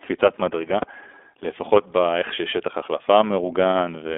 קפיצת מדרגה, לפחות באיך ששטח החלפה מאורגן,